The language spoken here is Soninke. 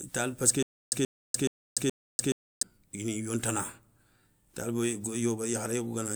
passkeu ini yontana, talibé yogoyéyi hari yogo ganagni